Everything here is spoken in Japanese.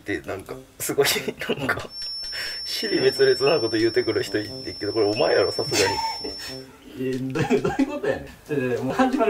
てなんかすごいなんか尻滅裂なこと言うてくる人いてけどこれお前やろさすがに えー、どういうことやねんもう始ま